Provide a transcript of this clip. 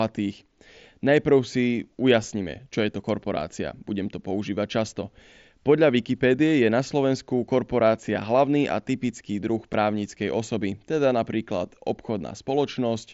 bohatých. Najprv si ujasnime, čo je to korporácia. Budem to používať často. Podľa Wikipédie je na Slovensku korporácia hlavný a typický druh právnickej osoby, teda napríklad obchodná spoločnosť,